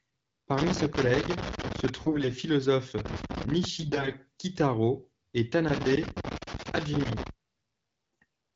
Parmi ses collègues, se trouvent les philosophes Nishida Kitarō et Tanabe Hajime.